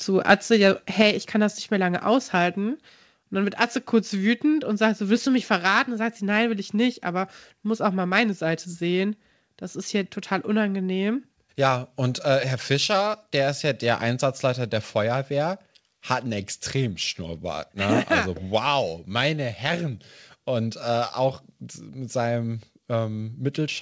zu Atze, ja, hey, ich kann das nicht mehr lange aushalten. Und dann wird Atze kurz wütend und sagt so, willst du mich verraten? Und sagt sie, nein, will ich nicht, aber du musst auch mal meine Seite sehen. Das ist hier total unangenehm. Ja, und äh, Herr Fischer, der ist ja der Einsatzleiter der Feuerwehr, hat einen extrem Schnurrbart. Ne? Also wow, meine Herren. Und äh, auch mit seinem ähm,